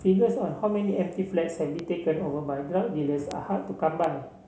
figures on how many empty flats have been taken over by drug dealers are hard to come by